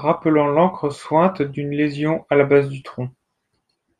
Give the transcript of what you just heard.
rappelant l'encre suinte d'une lésion à la base du tronc.